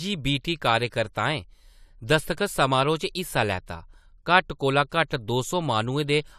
LGBT. कार्यकर्ताएं दसखत समारोह्‌‌ च हिस्सा लैता, घट्ट कोला घट्ट दो सौ माह्‌नुएं दे